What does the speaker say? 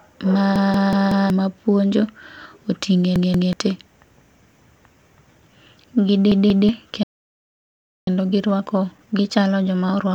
ma jal ma puonjo oting'o e lwete. Gidimbore kendo girwako gichalo joma orwako